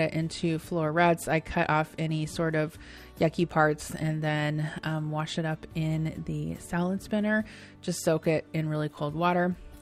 it into florets. I cut off any sort of yucky parts and then um, wash it up in the salad spinner. Just soak it in really cold water,